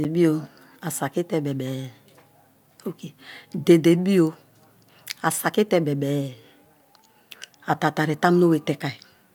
Dede bio asakite bebe dede bio asaki te bebe-e a tatari tamuno be teke